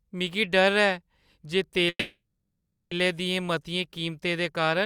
मिगी डर ऐ जे तेलै दियें मतियें कीमतें दे कारण